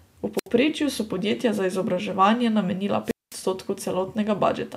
V povprečju so podjetja za izobraževanje namenila odstotkov celotnega budžeta.